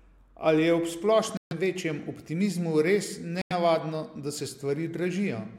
Ali je ob splošnem večjem optimizmu res nenavadno, da se stvari dražijo?